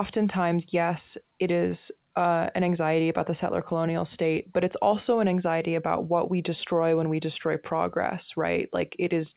oftentimes, yes, it is uh, an anxiety about the settler colonial state, but it's also an anxiety about what we destroy when we destroy progress, right? Like, it is